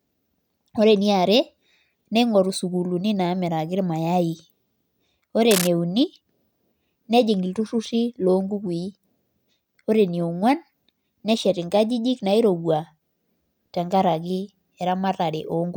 ore eniare. ningoru sukuulini. naamiraki ilamayi. ore ene uni nejing iltururi loo bukui. ore enionguan neshetaki nkajijik naairowua. tenkaraki eramatare oo